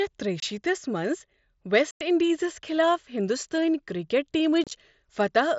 شیتھ تریٚیہ شیٖتھس منٛز ویسٹ انڈیزس خلاف ہنٛدستٲنۍ کرکٹ ٹیمٕچہ فتح